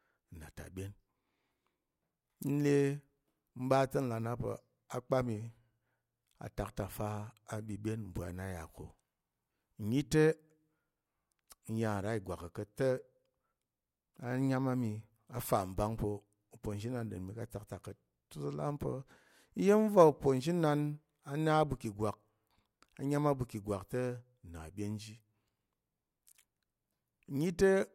nna ta ɓyen. N le mɓa te n là a na pa̱ akpa mi a tak ta fa a ɓiɓyen mbwai na ya ko ǹnyi te, n ya nra ìgwak ko ka̱t te a nyám a mi a fa mbang pa̱ uponzhinan ɗom mi ka atak ta ka̱t. Te uza̱ là a mi pa̱ iya̱m va̱ uponzhinan a na ɓu ki ìgwak, a nyám a ɓu ki ìgwak te nna ɓyen ji. Ǹnyi te,